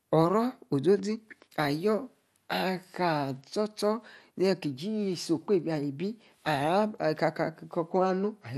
oru-ozo-zi. ayor ah. ka stor-stor. aki-ijeyi. iso-okpebi ayi-bi ayor,. kwa. anu.